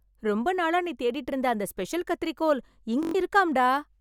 ரொம்ப நாளா நீ தேடிட்டு இருந்த அந்த ஸ்பெஷல் கத்திரிக்கோல் இங்கே இருக்காம் டா!